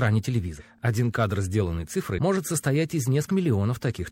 экране телевизора. Один кадр, сделанный цифрой, может состоять из нескольких миллионов таких